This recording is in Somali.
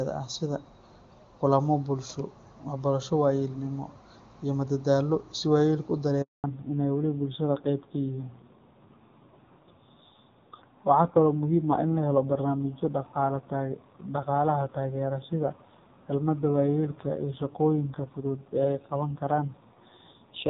ah sida kulamo bulsho, waxbarasho waayeelnimo, iyo madadaalo si waayeelku u dareemaan in ay wali bulshada qayb ka yihiin. Waxaa kale oo muhiim ah in la helo barnaamijyo dhaqaalaha taageera sida kaalmada waayeelka iyo shaqooyinka fudud ee ay qaban karaan si